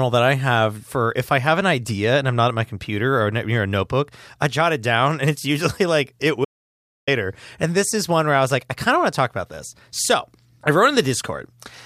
that I have for if I have an idea and I'm not at my computer or near a notebook, I jot it down and it's usually like it will later. And this is one where I was like, I kind of want to talk about this. So I wrote in the Discord.